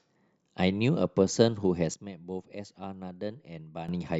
I knew a person who has met both S R Nathan and Bani